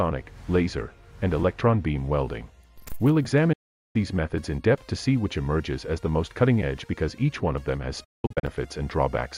laser, and electron beam welding. We'll examine these methods in depth to see which emerges as the most cutting edge because each one of them has special benefits and drawbacks